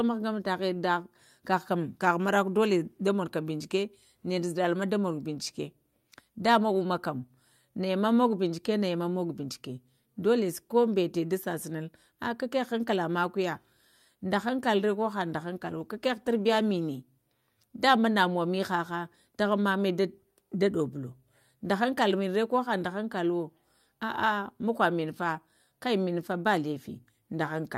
mghghaŋɓə taŋyə, kəghə marakwə dolə dəmogo ka bincika, də zaddumə da mogo bincike da mə ummə kam nəyə ma mogo bincike dola ko ŋbətə da səsunəl əh kokəghə də mogo binaki nəyamə mogo bincika dola ko bətə mə mogo bincika dola ko ŋbəta də səsunəl əh kəkgha həŋkələ məkwoyə, də həŋkələ re nə həŋkəluwo, kəkəghə həŋkələ mini, da ma nəmuwə mihəhə təgh əŋ məməyə ɗəɗubulo, də həŋkəlo minurə ko həɗu də həŋkəlowo əhaməkwə mənəfə, kai mina fa ba lafi də haŋkələ